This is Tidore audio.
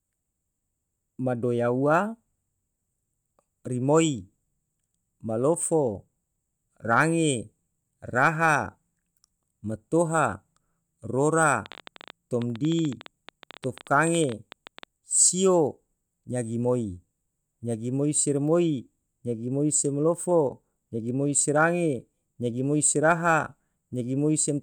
Ma doya ua, rimoi, malofo, range, raha, matoha, rora, tomdi, tufkange, sio, nyagimoi, nyagi se rimoi, nyagi moi se malofo, nyagi moi se range, nyagi moi aha, nyagi moi